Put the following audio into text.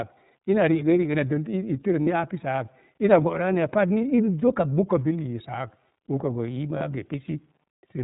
ak, ina ri'gə i ri'gə na dənt ittərə ni aa pisaa ak, in go'rə ameya pat ni irəm zoka mukə bil yiisaa ak uko gə iima gə pisi, sə